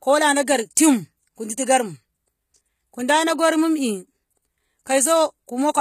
kolano Gori tim kudutu garmu kudano gormim'i kauso mukamu